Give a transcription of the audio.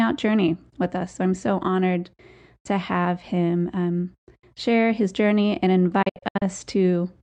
out journey with us. So I'm so honored to have him um, share his journey and invite us to